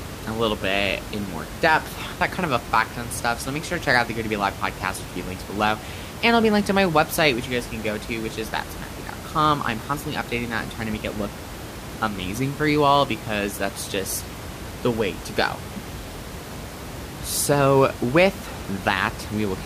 a little bit in more depth, that kind of effect on stuff. So make sure to check out the Good to Be Alive podcast, which will be linked below. And I'll be linked to my website, which you guys can go to, which is that's Matthew.com. I'm constantly updating that and trying to make it look amazing for you all because that's just the way to go. So with that, we will